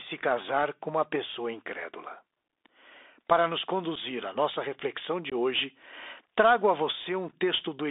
se casar com uma pessoa incrédula? Para nos conduzir à nossa reflexão de hoje, trago a você um texto do